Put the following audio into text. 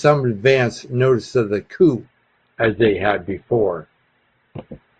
some advance notice of the coup, as they had before.